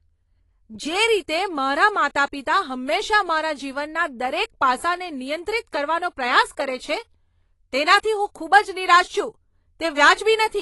જે રીતે મારાં માતા પિતા હંમેશાં મારા જીવનના દરેક પાસાને નિયંત્રિત કરવાનો પ્રયાસ કરે છે, તેનાથી હું ખૂબ જ નિરાશ છું. તે વાજબી નથી.